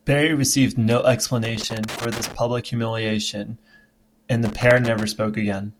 Berry received no explanation for this public humiliation and the pair never spoke again.